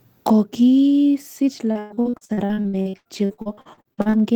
Kokisich lagook Saramek chekomamgei